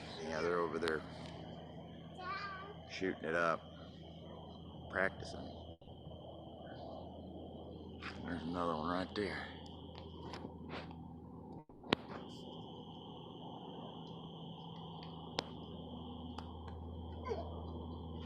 Yeah, they're over there shooting it up, practicing. There's another one right there.